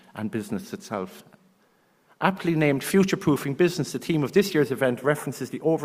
and business itself. Aptly named Future Proofing Business, the theme of this year's event references the